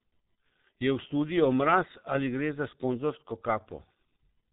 Je v studiu mraz ali gre za sponzorsko kapo?